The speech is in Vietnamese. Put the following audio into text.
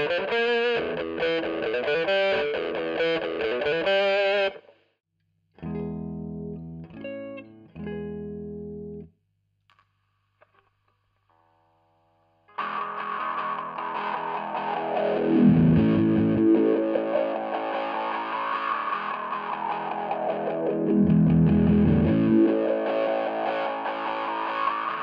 thank you